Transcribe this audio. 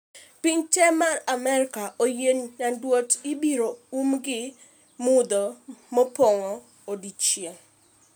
Pinje te mag Amerka e yo nyanduat ibiro um gi mudho mopong' odiechieng'